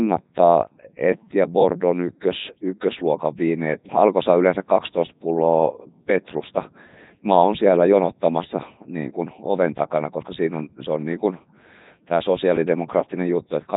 kannattaa etsiä Bordon ykkös, ykkösluokan viineet. Alko saa yleensä 12 pulloa Petrusta. Mä oon siellä jonottamassa niin kuin oven takana, koska siinä on, se on niin kuin tämä sosiaalidemokraattinen juttu, että